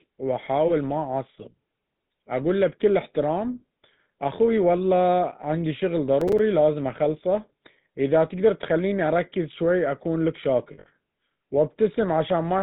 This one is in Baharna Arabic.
وأحاول ما أعصب، أقول له بكل احترام: "أخوي، والله عندي شغل ضروري لازم أخلصه، إذا تقدر تخليني أركز شوي أكون شاكر لك." وأبتسم عشان ما